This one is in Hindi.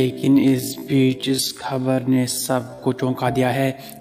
लेकिन इस बीच इस खबर ने सबको चौंका दिया है